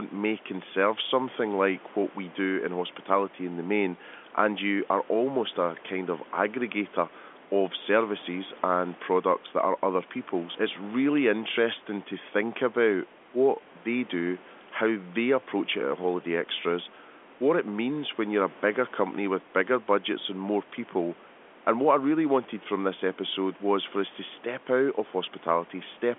make and serve something like what we do in hospitality in the main, and you are almost a kind of aggregator of services and products that are other people's, it's really interesting to think about what they do, how they approach it at Holiday Extras, what it means when you're a bigger company with bigger budgets and more people and what I really wanted from this episode was for us to step out of hospitality, step